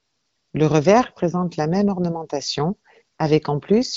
Le revers présente la même ornementation, avec en plus